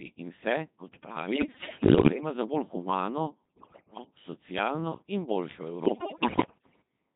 in se, kot pravi, zavzema za bolj humano, varno, socialno in boljšo Evropo.